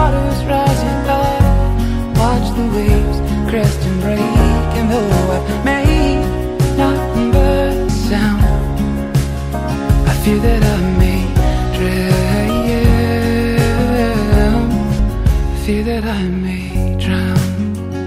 see that I may drown.